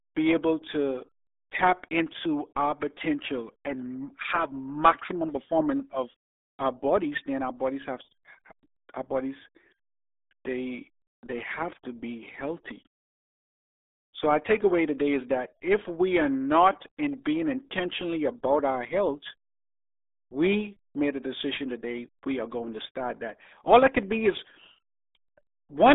be able to tap into our potential and have maximum performance of our bodies then our bodies have our bodies they they have to be healthy so our takeaway today is that if we are not in being intentionally about our health we made a decision today. We are going to start that. All it could be is one